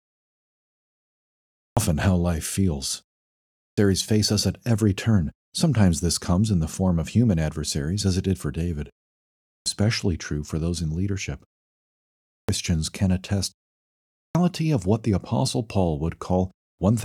often how life feels. Adversaries face us at every turn. Sometimes this comes in the form of human adversaries, as it did for David. especially true for those in leadership. Christians can attest reality of what the Apostle Paul would call,